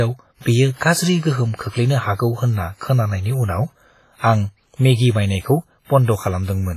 बेयो गाज्रि गोहोम खोख्लैनो हागौ होन्ना खोनानायनि उनाव आं मेगी बायनायखौ बन्द खालामदोंमोन।